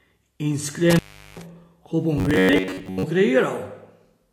In sklenejo: 'Ko bom velik, bom kreiral.